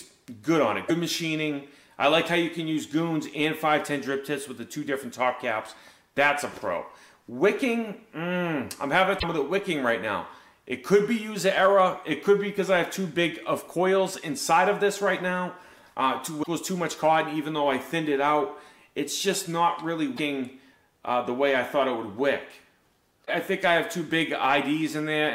good on it. Good machining. I like how you can use goons and 510 drip tips with the two different top caps. That's a pro. Wicking, mm, I'm having with it wicking right now. It could be user error. It could be because I have too big of coils inside of this right now, uh, to equals too much cotton, even though I thinned it out. It's just not really wicking uh, the way I thought it would wick. I think I have two big IDs in there,